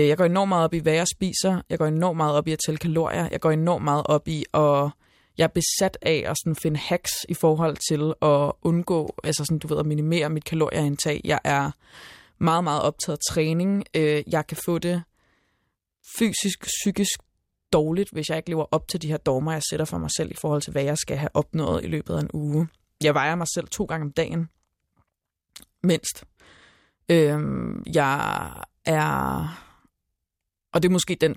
jeg går enormt meget op i, hvad jeg spiser. Jeg går enormt meget op i at tælle kalorier. Jeg går enormt meget op i at jeg er besat af at sådan finde hacks i forhold til at undgå, altså sådan, du ved, at minimere mit kalorieindtag. Jeg er meget, meget optaget af træning. Øh, jeg kan få det fysisk, psykisk dårligt, hvis jeg ikke lever op til de her dogmer, jeg sætter for mig selv i forhold til, hvad jeg skal have opnået i løbet af en uge. Jeg vejer mig selv to gange om dagen. Mindst. Øh, jeg er og det er måske den